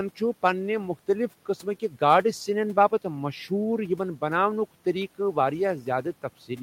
چھُ پنِنہِ مُختلِف قٕسمٕک گاڈٕ سِنیٛن باپتھ مشہوٗر یِمن بناونُکھ طریقہٕ واریٛاہ زِیٛادٕ تفصیٖلی